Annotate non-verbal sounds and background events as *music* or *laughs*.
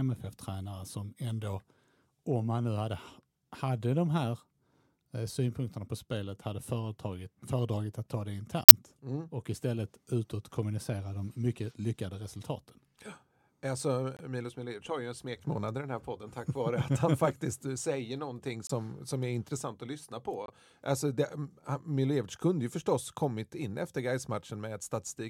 MFF-tränare som ändå, om man nu hade, hade de här eh, synpunkterna på spelet hade föredragit att ta det internt mm. och istället utåt kommunicera de mycket lyckade resultaten. Alltså, Milos Milevich har ju en smekmånad i den här podden tack vare att han *laughs* faktiskt säger någonting som, som är intressant att lyssna på. Alltså, det, mm, Milevich kunde ju förstås kommit in efter gais matchen med ett